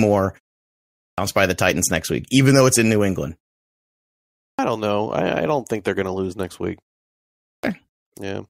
more bounced by the Titans next week, even though it's in New England. I don't know. I, I don't think they're going to lose next week. Okay. So. Yeah,